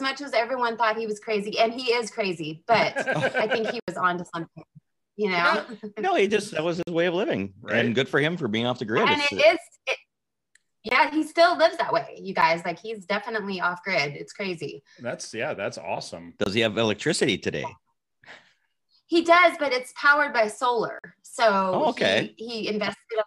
much as everyone thought he was crazy, and he is crazy, but I think he was on to something. You know? no, he just that was his way of living, right. and good for him for being off the grid. And it's, it is, it, yeah, he still lives that way, you guys. Like he's definitely off grid. It's crazy. That's yeah, that's awesome. Does he have electricity today? He does, but it's powered by solar. So oh, okay, he, he invested in